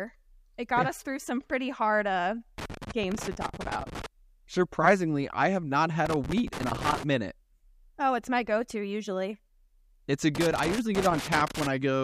It got us through some pretty hard uh, games to talk about. Surprisingly, I have not had a wheat in a hot minute. Oh, it's my go to usually. It's a good, I usually get on tap when I go